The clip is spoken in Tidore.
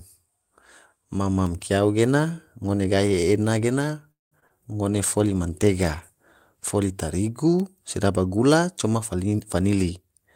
mam-mam kiyau gena ngone gahi ena gena ngone foli mentega foli tarigu sedaba gula coma fanili,